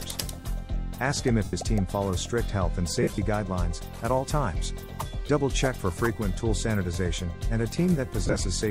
Ask him if his team follows strict health and safety guidelines at all times. Double check for frequent tool sanitization and a team that possesses safety